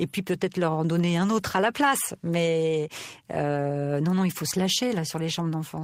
et puis peut-être leur en donner un autre à la place. Mais... Euh, non, non, il faut se lâcher là sur les chambres d'enfants